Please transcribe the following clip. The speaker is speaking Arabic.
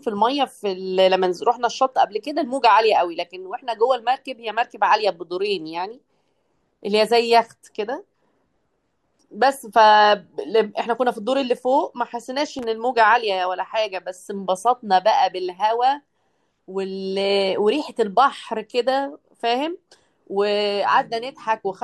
في الميه في ال... لما نز- رحنا الشط قبل كده الموجه عاليه قوي لكن واحنا جوه المركب هي مركب عاليه بدورين يعني اللي هي زي يخت كده بس ف ل- احنا كنا في الدور اللي فوق ما حسيناش ان الموجه عاليه ولا حاجه بس انبسطنا بقى بالهوا وال... وريحه البحر كده فاهم وقعدنا نضحك